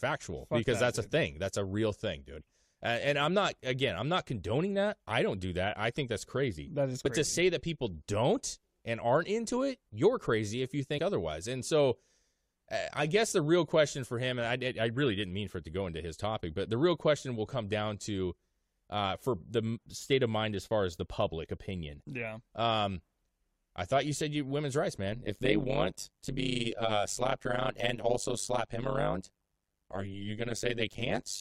factual fuck because that, that's dude. a thing. That's a real thing, dude. and I'm not again. I'm not condoning that. I don't do that. I think that's crazy. That is. But crazy. to say that people don't and aren't into it, you're crazy if you think otherwise. And so I guess the real question for him, and I, I really didn't mean for it to go into his topic, but the real question will come down to uh, for the state of mind as far as the public opinion. Yeah. Um, I thought you said you women's rights, man. If they want to be uh, slapped around and also slap him around, are you gonna say they can't?